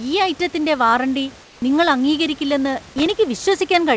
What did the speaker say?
ഈ ഐറ്റത്തിന്‍റെ വാറണ്ടി നിങ്ങൾ അംഗീകരിക്കില്ലെന്ന് എനിക്ക് വിശ്വസിക്കാൻ